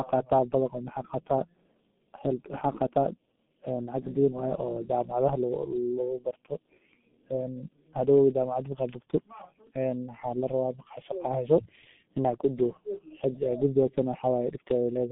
yaabaha xiisaha aan adhiga kuu qabe ayaa lagu darsadaa suugada waxeey ledahay faaidoyin badan ayaa laga helaa hilib mida kowaad waa daqtarka cafimaadka oo